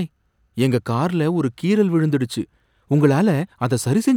எங்க கார்ல ஒரு கீறல் விழுந்துடுச்சு, உங்களால அதை சரிசெஞ்சு